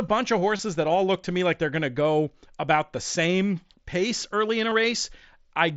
a bunch of horses that all look to me like they're going to go about the same pace early in a race, I